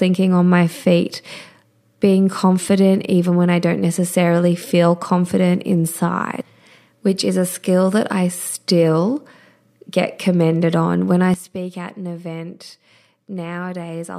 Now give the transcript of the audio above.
thinking on my feet, being confident even when I don't necessarily feel confident inside, which is a skill that I still get commended on. When I speak at an event nowadays, I'll